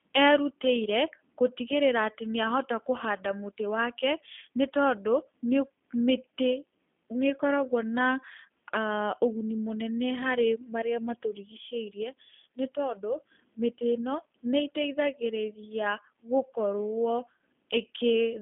erũtĩire gũtigĩrĩra atĩ nĩ ahota kũhanda mũtĩ wake, nĩ tondũ mĩtĩ nĩ ĩkoragwo na ũguni mũnene harĩ marĩa matũrigicĩirie, nĩ tondũ, mĩtĩ ĩno nĩ ĩteithagĩrĩria gũkorwo ĩkĩtheria